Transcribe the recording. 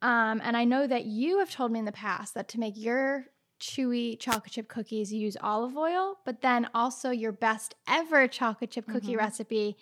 Um, and I know that you have told me in the past that to make your chewy chocolate chip cookies, you use olive oil, but then also your best ever chocolate chip cookie mm-hmm. recipe,